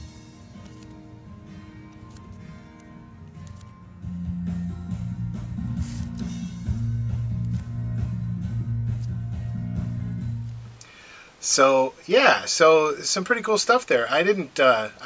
So yeah, so some pretty cool stuff there. I didn't uh,